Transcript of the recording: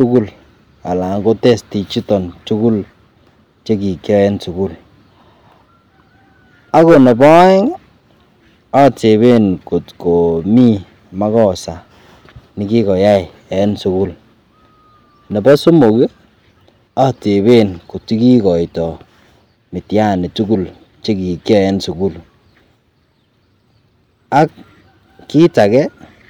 tugul alan kotesti ichuton tugul chegikyoe en sugul, ago nebo oeng otebeen kot komii magosa negigoyaai en sugul, nebo somok iih otebeen kot giikoito mtiani tugul chegikyaai en sugul, ak kiit